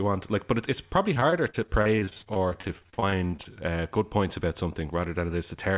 want. Like, but it, it's probably harder to praise or to find uh, good points about something rather than it is to tear